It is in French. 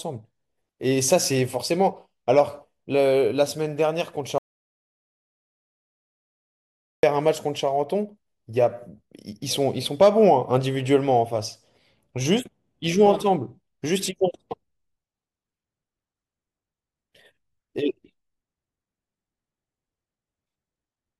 ensemble. Et ça, c'est forcément. Alors, le- la semaine dernière contre perd un match contre Charenton. Il y a, ils sont, ils sont pas bons hein, individuellement en face. Juste, ils jouent ensemble. Juste, ils jouent.